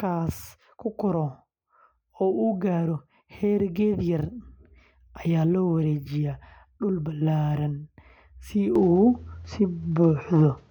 halkaas ku koro oo uu gaaro heer geed yar, ayaa loo wareejiyaa dhul ballaaran si uu si buuxda